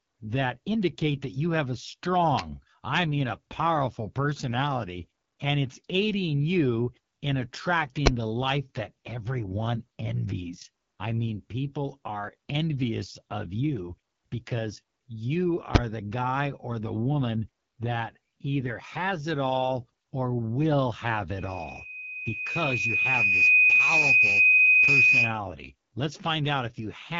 that indicate that you have a strong, I mean, a powerful personality, and it's aiding you in attracting the life that everyone envies. I mean, people are envious of you because you are the guy or the woman that either has it all or will have it all because you have this powerful personality. Let's find out if you have